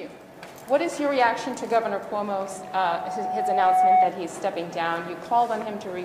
you. What is your reaction to Governor Cuomo's uh, his, his announcement that he's stepping down? You called on him to